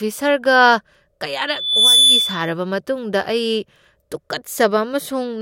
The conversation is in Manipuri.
ꯑꯣꯐꯤꯁꯔꯒ ꯀꯌꯥꯔꯛ ꯋꯥꯔꯤ ꯁꯥꯔꯕ ꯃꯇꯨꯡꯗ ꯑꯩ ꯇꯨꯀꯠꯆꯕ ꯑꯃꯁꯨꯡ